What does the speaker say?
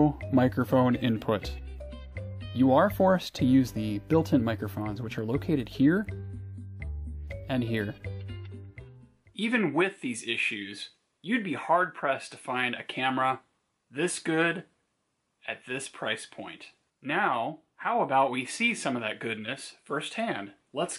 microphone input. You are forced to use the built-in microphones, which are located here and here. Even with these issues, you'd be hard-pressed to find a camera this good at this price point. Now, how about we see some of that goodness firsthand? Let's